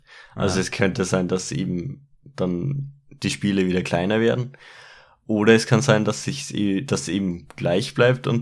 Also ja. es könnte sein, dass eben dann die Spiele wieder kleiner werden. Oder es kann sein, dass sich das eben gleich bleibt und